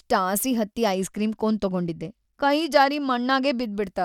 ಎಷ್ಟ್‌ ಆಸಿ ಹತ್ತಿ ಐಸ್‌ ಕ್ರೀಂ ಕೋನ್‌ ತೊಗೊಂಡಿದ್ದೆ, ಕೈ ಜಾರಿ ಮಣ್ಣಾಗೇ ಬಿದ್ಬಿಡ್ತ.